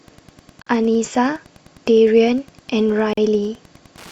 Anissa Darrien and Rylie